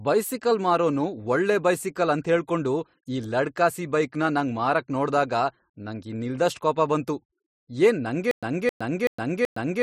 bicycle ಮಾರೋನು ಒಳ್ಳೆ bicycle ಅಂತ್ಹೇಳ್ಕೊಂಡು ಈ ಲಡ್ಕಾಸಿ ಬೈಕ್ನ ನಂಗ್ ಮಾರಕ್ ನೋಡ್ದಾಗ ನಂಗ್ ಇನ್ನಿಲ್ದಷ್ಟ್ ಕೋಪ ಬಂತು, ಏನ್ ನಂಗೇ